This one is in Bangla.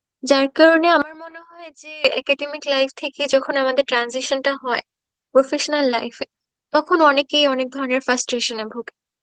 যার কারণে আমার মনে হয় যে একাডেমিক লাইফ থেকে যখন আমাদের ট্রানজিশনটা হয় প্রফেশনাল লাইফে তখন অনেকেই অনেক ধরনের ফ্রাস্ট্রেশনে ভোগে